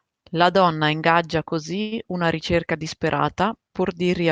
La donna ingaggia così una ricerca disperata pur di